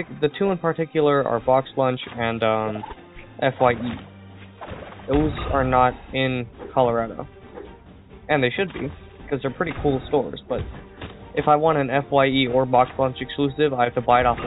the two in particular are Box Lunch and, um, FYE. Those are not in Colorado. And they should be because they're pretty cool stores, but if I want an FYE or Box Lunch exclusive, I have to buy it